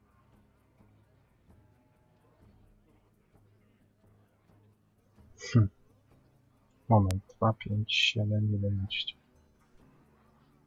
dwa, pięć, siedem, jedenaście.